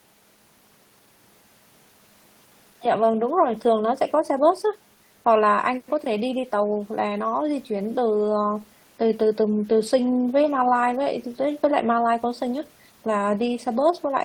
Dạ vâng đúng rồi thường nó sẽ có xe bus á hoặc là anh có thể đi đi tàu là nó di chuyển từ ờ, từ từ từ từ Sing với Malai với với với lại Malai có Sing á là đi xe bus với